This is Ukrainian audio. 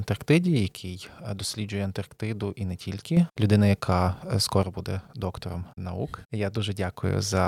Антарктиді, який е, досліджує Антарктиду і не тільки людина, яка е, скоро буде доктором наук. Я дуже дякую за